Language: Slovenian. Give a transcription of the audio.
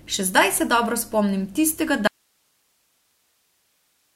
Še zdaj se dobro spomnim tistega